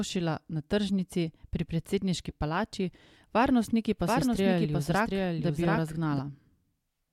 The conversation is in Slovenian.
pustošila na tržnici pri predsedniški palači, varnostniki pa so streljali v zrak, da bi jo razgnala.